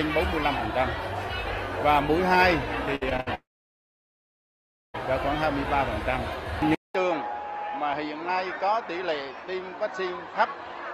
45% và mũi 2 thì à, cho khoảng 23%. Những trường mà hiện nay có tỷ lệ tiêm vaccine thấp